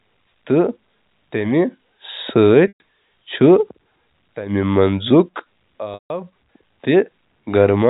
گرم کران۔